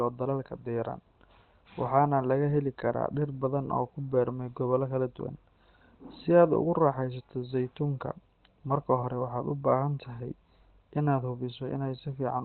dalalka diiran, waxaana laga heli karaa dhir badan oo ku beermay gobollo kala duwan. Si aad ugu raaxaysato zeytunka, marka hore, waxaad u baahan tahay inaad hubiso inay si fiican